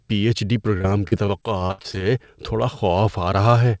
پی H D programme کی توقعات سے تھوڑا خوف آ رہا ہے۔